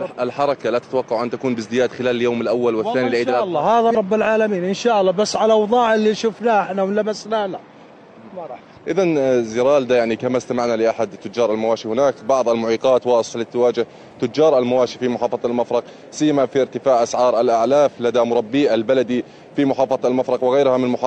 الحركه لا تتوقع ان تكون بازدياد خلال اليوم الاول والثاني لعيد ان شاء الله هذا رب العالمين ان شاء الله بس على الاوضاع اللي شفناها احنا ولمسناها لا ما راح اذا آه، زيرالدا يعني كما استمعنا لاحد تجار المواشي هناك بعض المعيقات والصعوبات التي تواجه تجار المواشي في محافظه المفرق سيما في ارتفاع اسعار الاعلاف لدى مربي البلدي في محافظة المفرق وغيرها من